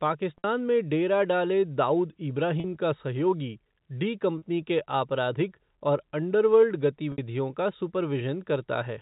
पाकिस्तान में डेरा डाले दाऊद ईब्राहिम का सहयोगी डी कंपनी के आपराधिक और अंडरवर्ल्ड गतिविधियों का सूपरविशन करता है।